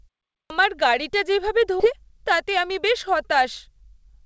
আমার গাড়িটা যেভাবে ধোয়া তাতে আমি বেশ হতাশ।